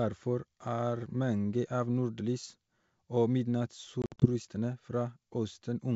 Derfor er mange av nordlys- og midnattssolturistene fra Østen